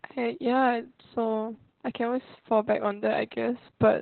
hey ya so I can always fall back on that I guess but